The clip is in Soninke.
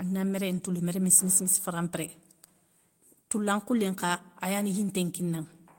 ana méré ntoulou mér miss miss farampéré. Toula nkhoulé nkha ayani yinté kina ŋa,